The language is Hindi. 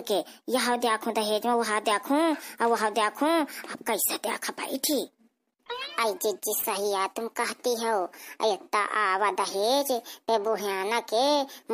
के यहाँ देखूं दहेज तो में वहाँ देखूं और वहाँ देखूं अब कैसा देखा बैठी आई सही सहिया तुम कहती हो अयत्ता आवा दहेज पे बुहाना के